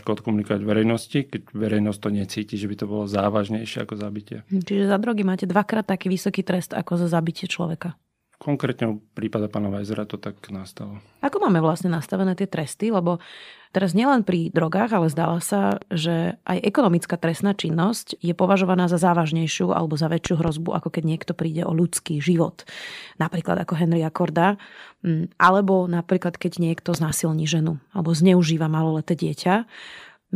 odkomunikovať verejnosti, keď verejnosť to necíti, že by to bolo závažnejšie ako zabitie. Hm, čiže za drogy máte dvakrát taký vysoký trest ako za zabitie človeka. Konkrétne v prípade pána Vajzera to tak nastalo. Ako máme vlastne nastavené tie tresty? Lebo teraz nielen pri drogách, ale zdala sa, že aj ekonomická trestná činnosť je považovaná za závažnejšiu alebo za väčšiu hrozbu, ako keď niekto príde o ľudský život. Napríklad ako Henry Korda. Mm, alebo napríklad, keď niekto znásilní ženu alebo zneužíva maloleté dieťa.